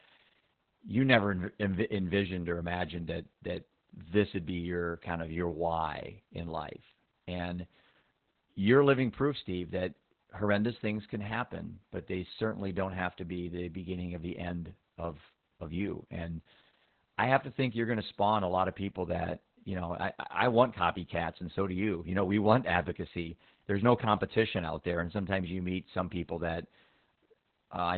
you never env- envisioned or imagined that that this would be your kind of your why in life and you're living proof steve that horrendous things can happen but they certainly don't have to be the beginning of the end of of you and i have to think you're going to spawn a lot of people that you know i i want copycats and so do you you know we want advocacy there's no competition out there and sometimes you meet some people that uh, I